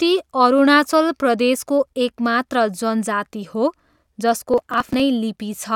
अरुणाचल प्रदेशको एकमात्र जनजाति हो जसको आफ्नै लिपि छ।